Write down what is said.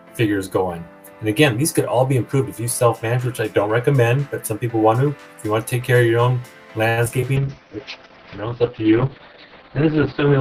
figures going. And again, these could all be improved if you self-manage, which I don't recommend, but some people want to. If you want to take care of your own landscaping, which, you know, it's up to you. And this is assuming a